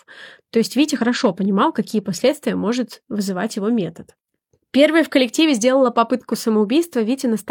То есть Витя хорошо понимал, какие последствия может вызывать его метод. Первой в коллективе сделала попытку самоубийства Витина